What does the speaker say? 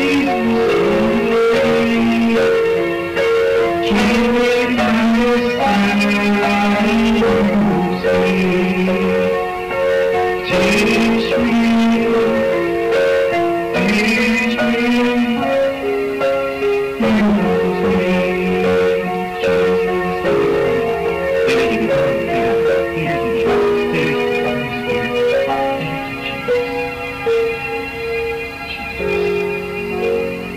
Jesus, use me. Keep me by your side. Use me. Teach me.